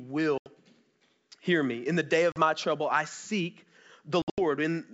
will hear me. In the day of my trouble, I seek the Lord. In,